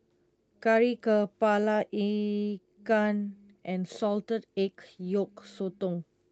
Kari Kepala Ikan and Salted Egg Yolk Sotong